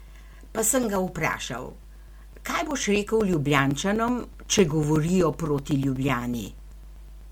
Pa sem ga vprašal: "Kaj boš rekel Ljubljančanom, če govorijo proti Ljubljani?